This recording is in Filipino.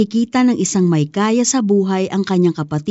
nakikita ng isang may kaya sa buhay ang kanyang kapatid